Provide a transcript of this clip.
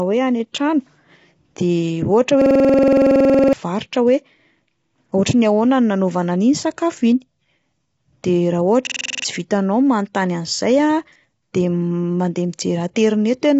hoe any an-trano de ohatra hoe mpivarotra hoe ohatry ny ahoana no nanaovana an'iny sakafo iny? De raha ohatra tsy vitanao ny manontany an'izay a, de m- mandeha mijery aterineto